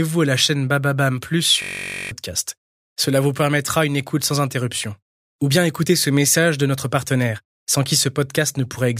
à la chaîne Bababam Plus sur Podcast. Cela vous permettra une écoute sans interruption. Ou bien écoutez ce message de notre partenaire, sans qui ce podcast ne pourrait